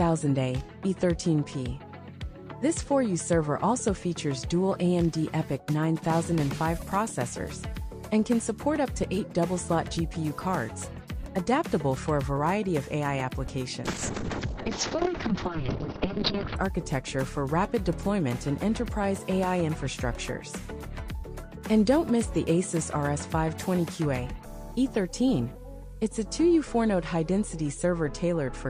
8000A E13P. This 4U server also features dual AMD EPYC 9005 processors and can support up to 8 double-slot GPU cards, adaptable for a variety of AI applications. It's fully compliant with MGX architecture for rapid deployment in enterprise AI infrastructures. And don't miss the ASUS RS520QA E13. It's a 2U 4-node high-density server tailored for